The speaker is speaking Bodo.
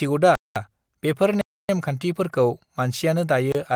मिथिगौदा बेफोर नेमखान्थि फोरखौ मानसियानो दायो